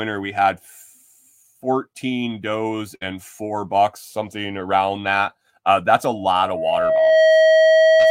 winter we had 14 does and four bucks, something around that. Uh, that's a lot of water bottles. That's